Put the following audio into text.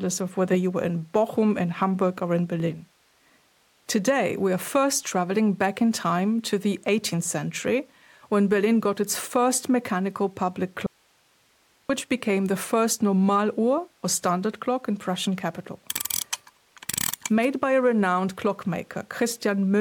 of whether you were in Bochum, in Hamburg, or in Berlin. Today, we are first traveling back in time to the 18th century when Berlin got its first mechanical public clock, which became the first Normaluhr or standard clock in Prussian capital made by a renowned clockmaker, Christian